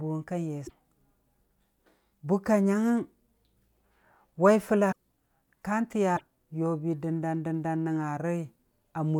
buuwong ka yesʊwʊng. Bukka nyangngəng, wai fəlla kaan tiya rə yobi dəndang dəndang n'nəngugari a